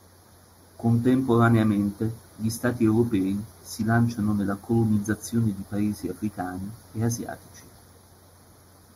Contemporaneamente, gli stati europei si lanciano nella colonizzazione di paesi africani e asiatici.